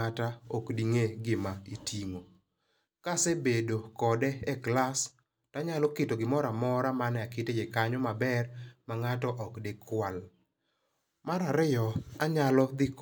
ang'ata ok ding'e gima iting'o. Ka asebedo kode e klas to anyalo keto gimoro amora manaketo eiye kanyo maber ma ng'ato ok dikwal. Mar ariyo anyalo dhi